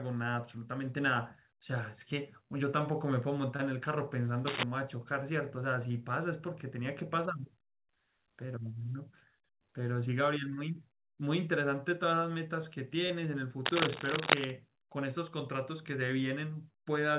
nada, absolutamente nada. O sea, es que yo tampoco me puedo montar en el carro pensando que me va a chocar, ¿cierto? O sea, si pasa es porque tenía que pasar, pero bueno, pero sí, Gabriel, muy, muy interesante todas las metas que tienes en el futuro. Espero que con estos contratos que te vienen puedas